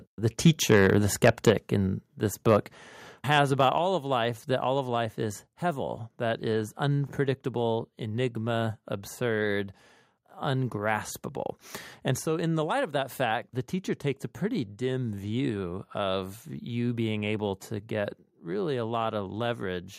the teacher, the skeptic in this book, has about all of life that all of life is hevel, that is unpredictable, enigma, absurd, ungraspable. And so, in the light of that fact, the teacher takes a pretty dim view of you being able to get really a lot of leverage